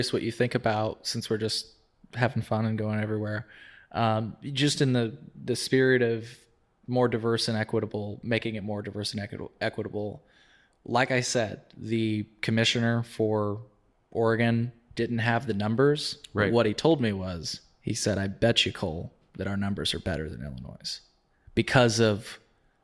what you think about since we're just having fun and going everywhere. Um, just in the the spirit of more diverse and equitable, making it more diverse and equi- equitable. Like I said, the commissioner for Oregon didn't have the numbers. Right. What he told me was he said, I bet you, Cole, that our numbers are better than Illinois because of